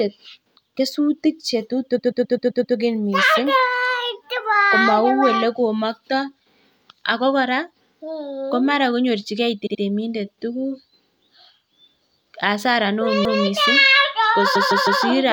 kesutik chetutigin mising komauu elekomoktoo ago koraa komara konyorchigee temindet tuguk hasara neoo mising kosiir